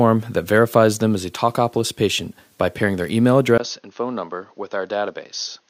form that verifies them as a Talkapolis patient by pairing their email address and phone number with our database.